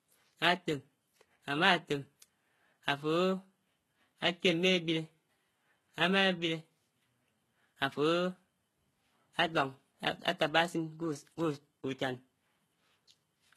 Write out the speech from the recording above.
mmè ábíèrè ámábièrè àfò álòng átákpà ásin kè uchàn